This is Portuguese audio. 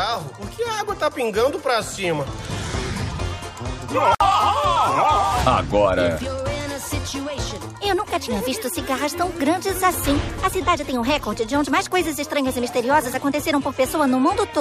Por que a água tá pingando pra cima? Agora. Eu nunca tinha visto cigarras tão grandes assim. A cidade tem um recorde de onde mais coisas estranhas e misteriosas aconteceram por pessoa no mundo